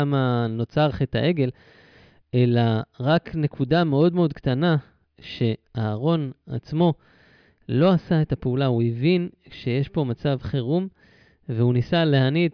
למה נוצר חטא העגל, אלא רק נקודה מאוד מאוד קטנה, שאהרון עצמו לא עשה את הפעולה, הוא הבין שיש פה מצב חירום. והוא ניסה להניא את